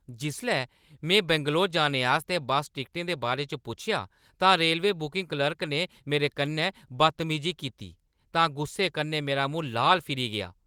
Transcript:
जिसलै में बैंगलोर जाने आस्तै बस्स टिकटें दे बारे च पुच्छेआ तां रेलवे बुकिंग क्लर्क ने मेरे कन्नै बदतमीजी कीती तां गुस्से कन्नै मेरा मूंह् लाल फिरी गेआ।